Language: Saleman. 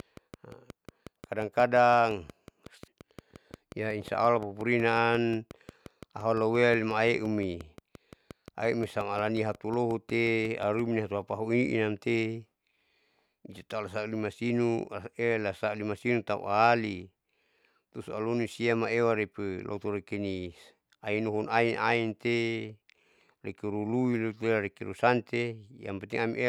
kadang kadang hiya insya allah pupurina awa loholea imaleuli haeam alani hatulohote alalumi hatupahu ininamte biatau alinumasinu lasakaela alasakaela lasasinu tahu ahali, terus auloni siam maewari lotoni aumei ainuhun ain ainte rekiluluin amte rusante yang penting amela